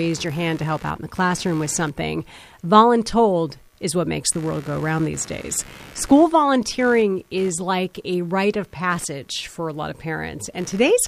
raised your hand to help out in the classroom with something, voluntold is what makes the world go round these days. School volunteering is like a rite of passage for a lot of parents. And today's